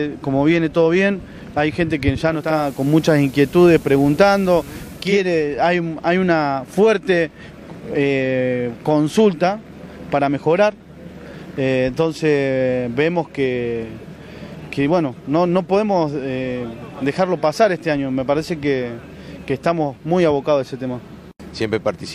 como viene todo bien, hay gente que ya no está con muchas inquietudes preguntando, hay, una fuerte eh, consulta para mejorar, eh, entonces vemos que, bueno, no, podemos eh, dejarlo pasar este año, me parece que, estamos muy abocados a ese tema. Siempre